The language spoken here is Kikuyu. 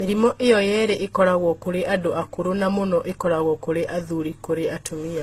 Mĩrimũ ĩyo yerĩ ĩkoragwo kũrĩ andũ akũrũ na mũno ĩkoragwo kũrĩ athuri kũrĩ atumia